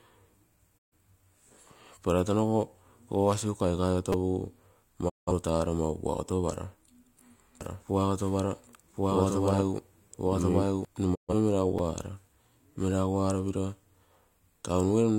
para ton kogogasiku kaikaigotougu maumorilo taaro puagotoparo, puagotopaigu numatupuro meraguaro, meraguaro piro town gee